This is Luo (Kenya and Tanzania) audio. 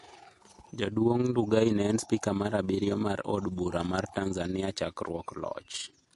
Jaduong' Ndugai ne en spika mar abirio mar od bura mar Tanzania chakruok loch